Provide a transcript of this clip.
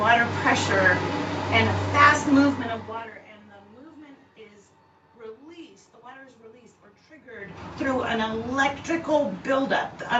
water pressure and a fast movement of water and the movement is released, the water is released or triggered through an electrical buildup, an